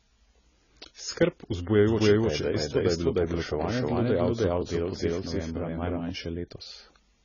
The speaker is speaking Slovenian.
Skrb vzbujajoče pa je dejstvo, da je bilo povpraševanje delodajalcev po delavcih novembra najmanjše letos.